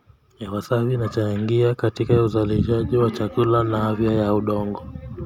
Hewasafi inachangia katika uzalishaji wa chakula na afya ya udongo.